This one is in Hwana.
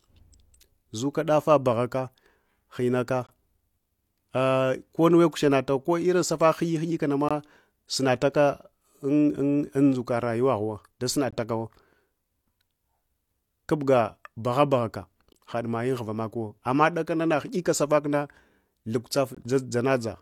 dzuka daffa bahaka, hinn aka kunnuwe kushanata ko irin safaka hudik hudi kanama suna taka un dzuka rayuwa ghu da sunatakawo kabga baha bahaka haɗ mayun mhuvamakuwa amma dakana nahu’ika safakna thukusaf dzana dza